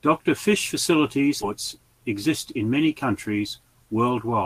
Doctor fish facilities resorts exist in many countries worldwide.